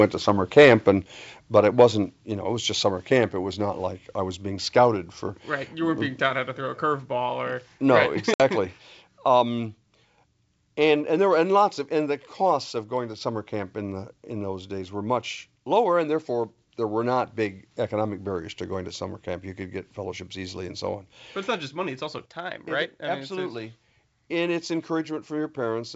went to summer camp, and but it wasn't, you know, it was just summer camp. It was not like I was being scouted for. Right, you were being taught how to throw a curveball or. No, right. exactly. Um, and and there were and lots of and the costs of going to summer camp in the in those days were much lower, and therefore there were not big economic barriers to going to summer camp. You could get fellowships easily and so on. But it's not just money; it's also time, right? It, mean, absolutely. and it's encouragement for your parents